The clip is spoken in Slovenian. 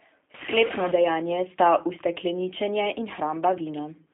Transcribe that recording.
Sklepno dejanje sta ustekleničenje in hramba vina.